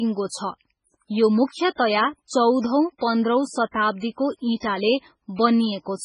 छ, यो मुख्यतया चौधौँ पन्ध्रौँ शताब्दीको इँटाले बनिएको